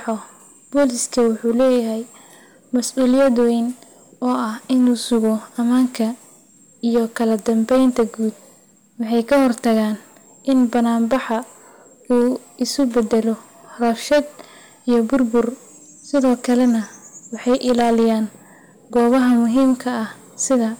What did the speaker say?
dhaco, booliska wuxuu leeyahay masuuliyad weyn oo ah in uu sugo ammaanka iyo kala dambeynta guud. Waxay ka hortagaan in bannaanbaxa uu isu beddelo rabshad iyo burbur, sidoo kalena waxay ilaaliyaan goobaha muhiimka ah sida